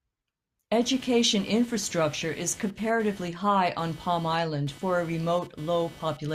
Education infrastructure is comparatively high on Palm Island for a remote low population